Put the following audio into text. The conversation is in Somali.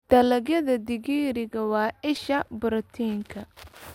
Dalagyada digiriga waa isha borotiinka.